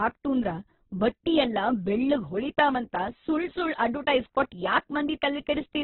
ಹಾಕ್ತೂಂದ್ರ ಬಟ್ಟಿಯೆಲ್ಲ ಬೆಳ್ಳಗ್‌ ಹೊಳಿತಾವಂತ ಸುಳ್‌ಸುಳ್‌ ಅಡ್ವಟೈಸ್ ಕೊಟ್ ಯಾಕ್ ಮಂದಿ ತಲಿಕೆಡಸ್ತೀರ್ರೀ,